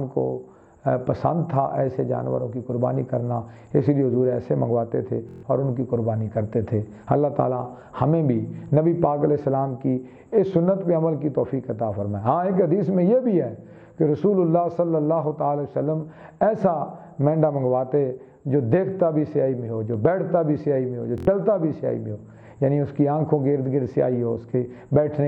को पसंद था ऐसे जानवरों की कुर्बानी करना इसलिए हजूर ऐसे मंगवाते थे और उनकी कुर्बानी करते थे अल्लाह ताला हमें भी नबी पागल सलाम की इस सुन्नत पे अमल की तोफ़ी का फरमाए हाँ एक हदीस में यह भी है कि रसूलुल्लाह सल्लल्लाहु अलैहि वसल्लम ऐसा मेंढा मंगवाते जो देखता भी स्याही में हो जो बैठता भी स्याही में हो जो चलता भी स्याही में हो यानी उसकी आंखों गिर्द गिर्द स्याही हो उसके बैठने